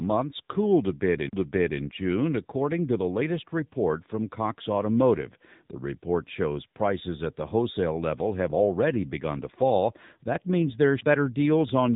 months, cooled a bit in June, according to the latest report from Cox Automotive. The report shows prices at the wholesale level have already begun to fall. That means there better deals on